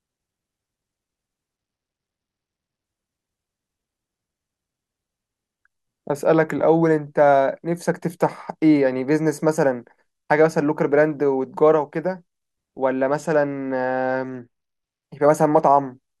اسالك الاول انت نفسك تفتح ايه يعني بيزنس مثلا حاجه مثلا لوكر براند وتجاره وكده ولا مثلا آم، يبقى مثلا مطعم